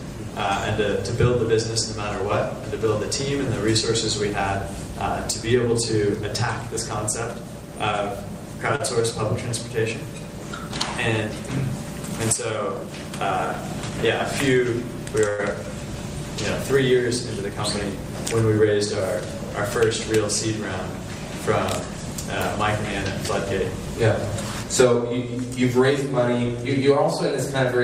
uh, and to, to build the business no matter what, and to build the team and the resources we had uh, to be able to attack this concept of crowdsourced public transportation, and and so uh, yeah, a few we were you know three years into the company when we raised our our first real seed round from uh, Mike Mann at Floodgate. Yeah. So you, you've raised money. You, you're also in this kind of very